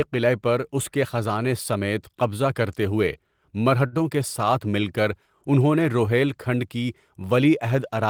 قلعے پر اس کے خزانے سمیت قبضہ کرتے ہوئے، مرہٹوں کے ساتھ مل کر، انہوں نے روہیل کھنڈ کی ولی عہد